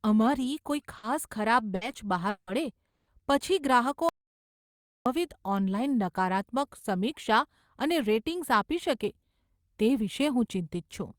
અમારી કોઈ ખાસ ખરાબ બેચ બહાર પડે પછી ગ્રાહકો સંભવિત ઓનલાઈન નકારાત્મક સમીક્ષા અને રેટિંગ્સ આપી શકે, તે વિષે હું ચિંતિત છું.